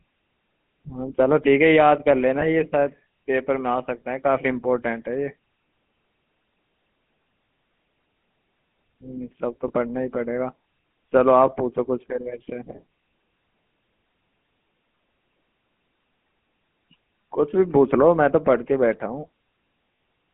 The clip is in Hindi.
हाँ, चलो ठीक है याद कर लेना ये शायद पेपर में आ सकता है काफी इम्पोर्टेंट है ये हम्म, सब तो पढ़ना ही पड़ेगा चलो आप पूछो कुछ फिर मेरे से कुछ भी पूछ लो मैं तो पढ़ के बैठा हूँ